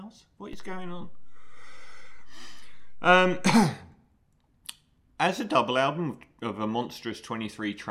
house. What is going on? Um, As a double album of a monstrous 23